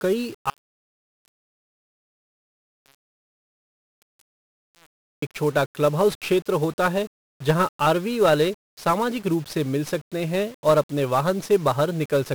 कई आरवी उद्यानों में मेज़, किताबें या पूर्ण रसोई के साथ एक छोटा क्लब हाउस क्षेत्र होता है जहां आरवी वाले सामाजिक रूप से मिल सकते हैं और अपने वाहन से बाहर निकल